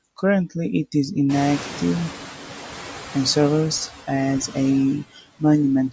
Currently it is inactive and serves as a monument